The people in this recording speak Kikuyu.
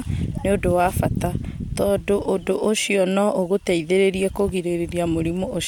nĩ ũndũ wa bata, tondũ ũndũ ũcio no ũgũteithie kũgirĩrĩria mũrimũ